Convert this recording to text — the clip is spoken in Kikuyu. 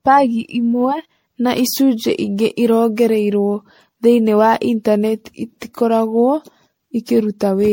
Pagi imwe na icunjĩ ingĩ irongoreirio thĩinĩ wa Intaneti itikoragwo ikĩruta